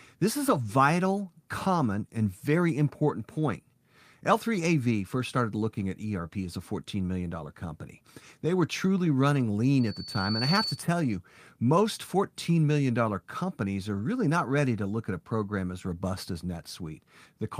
This is a vital, common, and very important point. L3AV first started looking at ERP as a $14 million company. They were truly running lean at the time, and I have to tell you, most $14 million companies are really not ready to look at a program as robust as NetSuite. The